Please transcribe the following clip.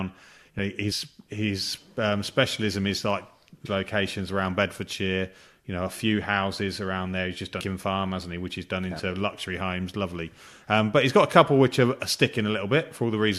You know, his his um, specialism is like locations around Bedfordshire you know, a few houses around there. He's just done chicken farm, hasn't he? Which he's done into yeah. luxury homes, lovely. Um, but he's got a couple which are sticking a little bit for all the reasons